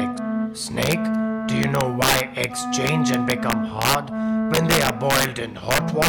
eggs. Snake, do you know why eggs change and become hard when they are boiled in hot